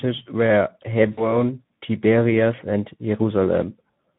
were Hebron, Tiberias, and Jerusalem.